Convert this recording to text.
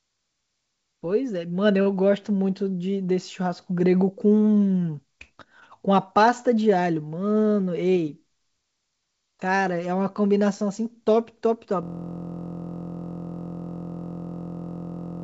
Pois é, mano, eu gosto muito de, desse churrasco grego com, com a pasta de alho, mano, ei, cara, é uma combinação, assim, top, top, top. carne